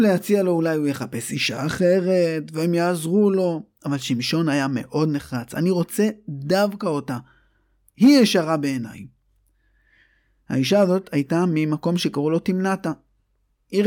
להציע לו אולי הוא יחפש אישה אחרת, והם יעזרו לו, אבל שמשון היה מאוד נחרץ, אני רוצה דווקא אותה. היא ישרה בעיניי. האישה הזאת הייתה ממקום שקראו לו תמנתה. עיר